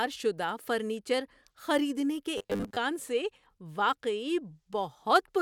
شدہ فرنیچر خریدنے کے امکان سے واقعی بہت